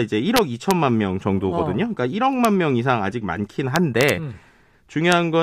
이제 1억 2천만 명 정도거든요. 어. 그러니까 1억만 명 이상 아직 많긴 한데 음. 중요한